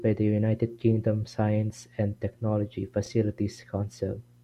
by the United Kingdom Science and Technology Facilities Council.